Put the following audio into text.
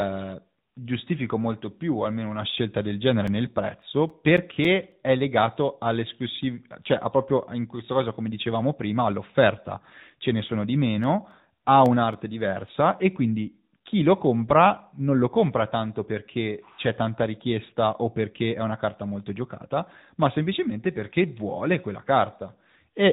eh, giustifico molto più, o almeno una scelta del genere nel prezzo, perché è legato all'esclusività, cioè a proprio in questo caso, come dicevamo prima, all'offerta. Ce ne sono di meno, ha un'arte diversa e quindi chi lo compra non lo compra tanto perché c'è tanta richiesta o perché è una carta molto giocata, ma semplicemente perché vuole quella carta.